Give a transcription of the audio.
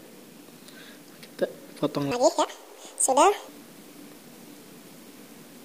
kita potong lagi ya sudah